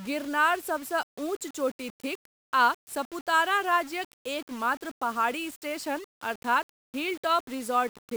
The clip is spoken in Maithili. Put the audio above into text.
गिरनार सबसँ ऊँच चोटी थिक, आ सपुतारा राज्यक एकमात्र पहाड़ी स्टेशन अर्थात हिलटॉप रिसॉर्ट थिक।